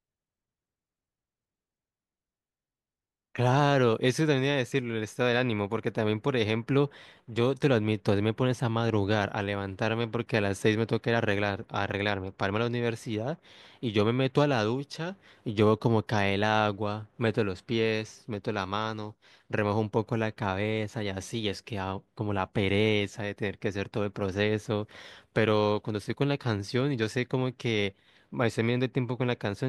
Claro, eso también iba a decirlo, el estado del ánimo, porque también, por ejemplo, yo te lo admito, si me pones a madrugar, a levantarme, porque a las seis me toca ir a arreglar, a arreglarme, para irme a la universidad, y yo me meto a la ducha, y yo veo como cae el agua, meto los pies, meto la mano, remojo un poco la cabeza, y así, es que ah, como la pereza de tener que hacer todo el proceso, pero cuando estoy con la canción, y yo sé como que... ma, Estoy midiendo el tiempo con la canción,